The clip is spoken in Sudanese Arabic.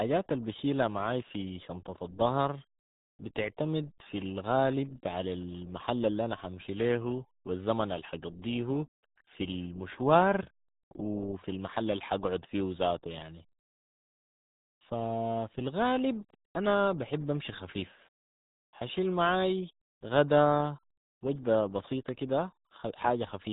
البشيلها معاي في شنطة الضهر بتعتمد في الغالب على المحل الانا حمشي ليهو و الزمن الحقضيه في المشوار و في المحل الحقعد فيهو زاتو يعني، ف- في الغالب انا بحب امشي خفيف، حشيل معاي غدا وجبة بسيطة كده خد- حاجة خفيفة